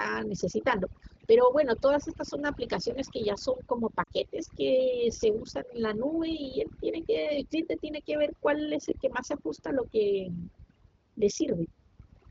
necesitando. Pero bueno, todas estas son aplicaciones que ya son como paquetes que se usan en la nube y él tiene que, el cliente tiene que ver cuál es el que más se ajusta a lo que mm, le sirve.